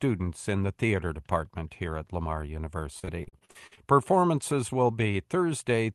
students in the theater department here at Lamar University. Performances will be Thursday